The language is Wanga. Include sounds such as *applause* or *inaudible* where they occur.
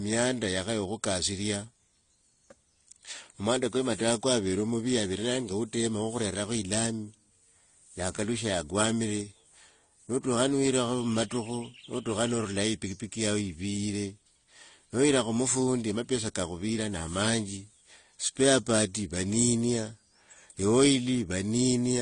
emianda yakhaya khu kasirya. Mwanda kwa mataya kwavere muvi yaverenge u tema yakhurerekho i lami, yakalushe yakwamire notukha yaha niwira mumatukho notukha norulayo pikipiki yava iviyire, noyira khu mufundi mapesa kakhuvira na amanji, *noise* spare part vaninia yi oil vaninia.